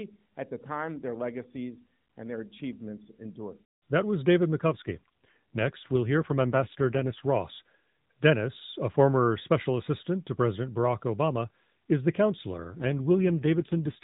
at the time, their legacies and their achievements endure. That was David Makovsky. Next, we'll hear from Ambassador Dennis Ross. Dennis, a former special assistant to President Barack Obama, is the counselor and William Davidson